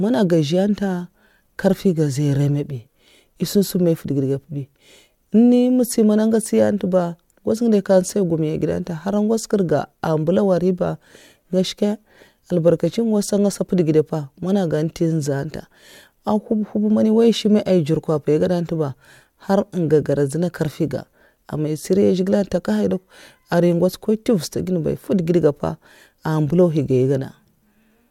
mana gag'ga zhè n'ta karfi ga zhè airama bi èh shun sunmai è nfyi gid ga mpi ni matsin an nga ngèts nya nte ba ngwoz ngidè kyakya n tsay gumiya gid ntè hara ngwoz kèr ga n mbèlawa nga nri ba nga shke albarka'chin ngwoz sa an nga sa pid gèdè pa agaga ntè èh nzèh tè ahub ahub man nwoy eh shima èh djurka mpa eh gada nte ba nhar en gagaradzina karfiga, a man eh ntsiri zhigile n'ntakahaya de kwa arai ngwots ko nteva stad ginne ba a fwuda gedga mpa ah mbèlaw'higa ai gyada'.